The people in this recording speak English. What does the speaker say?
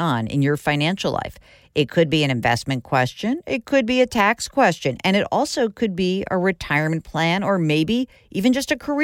on in your financial life. It could be an investment question, it could be a tax question, and it also could be a retirement plan or maybe even just a career